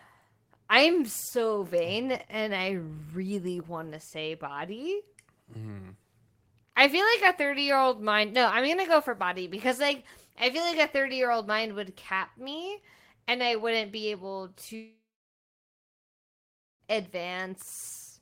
I'm so vain and I really want to say body. mm I feel like a 30 year old mind. No, I'm going to go for body because, like, I feel like a 30 year old mind would cap me and I wouldn't be able advance